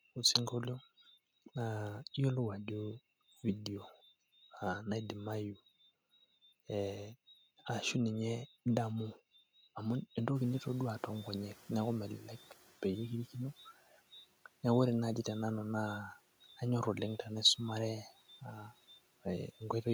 osinkolio iyiolou ajo, video naidimayu aashu ninye idamu. amu entoki nitoduaa too nkonyek. neeku melelek peyie kirikino. neeku ore naaji tenanu anyor oleng tenaisumare